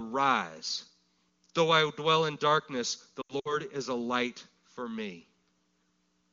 rise. Though I dwell in darkness, the Lord is a light for me.